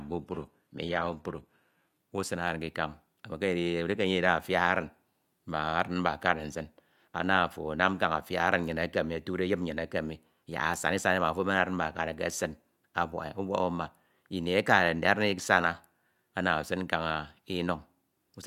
kpukpru ma iyak kpukpru usin adin ke ikañ emeke ndi edieke enyemde ndide afia adin ma adiñ mmakara nsin an ofo anam kaña yak afin adin nnyin emi mi emi ofude eyin myin emi asaña, isana ima, ofo emen adin mmakara eke esin, usim uma abuak e, ubuak uma adin isana ana esin kaña inuñ usin